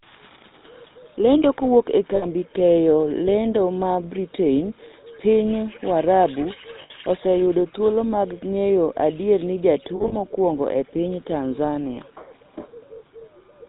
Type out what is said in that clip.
lendo kowuok e kambi keyp lendo ma britain, piny warabu oseyudo thuolo mar ng'eyo adier ni jatuo mokuongo e piny Tanzania